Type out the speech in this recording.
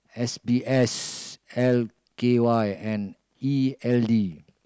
S B S L K Y and E L D